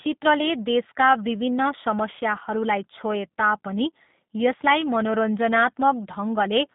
चलचित्रले देशका विभिन्न समस्याहरूलाई छोए तापनि यसलाई मनोरञ्जनात्मक ढङ्गले